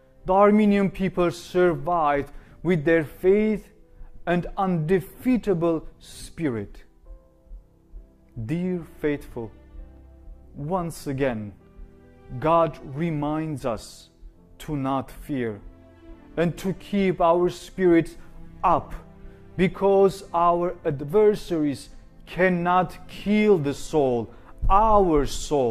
the Armenian people survived with their faith and undefeatable spirit. Dear faithful, once again, God reminds us to not fear and to keep our spirits up because our adversaries cannot kill the soul, our soul.